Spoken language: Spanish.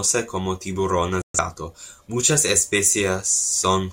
como tiburones gato, muchas especies son